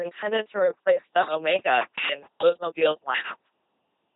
intended to replace the Omega in Oldsmobile's lineup.